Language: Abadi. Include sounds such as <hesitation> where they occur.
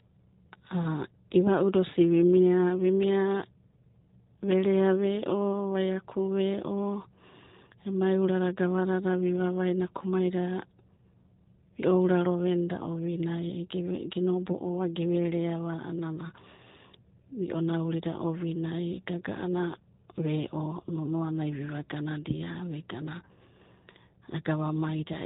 <hesitation> Iva'uda osida vimia, vimia vereave'o vaiaku veo, emai urada gavadada vinavai, nakumaida, vi'ouraro venda ovinai, geno'obo'ova gevereava a'anana, vi onaurida ovinai, gaga'ana ve'o, nonoanai viva gavadia, vi gana, agovamai da